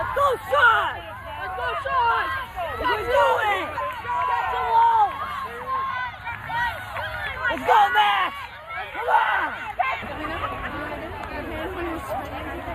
go, Sean! Let's go, Sean! Let's do it! Catch him low! Let's go, Max! Come on!